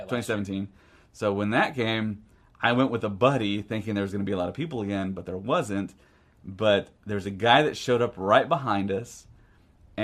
2017. Year. So when that came, I went with a buddy thinking there was going to be a lot of people again, but there wasn't. But there's was a guy that showed up right behind us